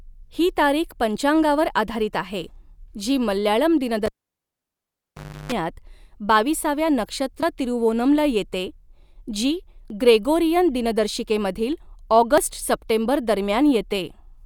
ही तारीख पंचांगावर आधारित आहे, जी मल्याळम दिनदर्शिकेच्या महिन्यात बाविसाव्या नक्षत्र तिरुवोनमला येते, जी ग्रेगोरियन दिनदर्शिकेमधील ऑगस्ट सप्टेंबर दरम्यान येते.